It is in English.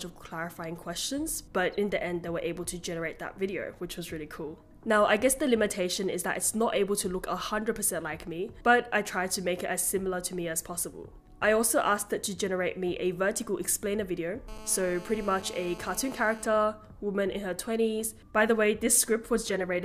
of clarifying questions, but in the end, they were able to generate that video, which was really cool. Now, I guess the limitation is that it's not able to look 100% like me, but I tried to make it as similar to me as possible. I also asked it to generate me a vertical explainer video, so pretty much a cartoon character, woman in her 20s. By the way, this script was generated